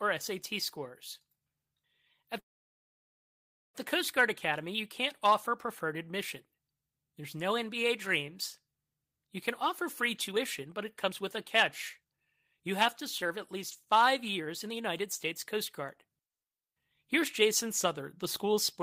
or SAT scores. At the Coast Guard Academy, you can't offer preferred admission. There's no NBA dreams. You can offer free tuition, but it comes with a catch. You have to serve at least five years in the United States Coast Guard. Here's Jason Southard, the school's sports